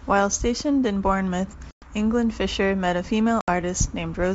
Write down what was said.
While stationed in Bournemouth, England Fisher met a female artist named